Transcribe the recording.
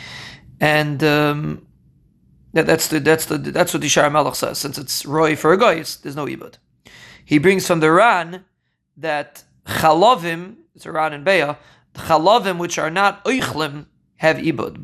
and um, that, that's the that's the that's what the Shara says. Since it's roy for a guy, there's no ibud. He brings from the Ran that chalavim, it's a Ran and Beah, chalavim which are not oichlim have ibud,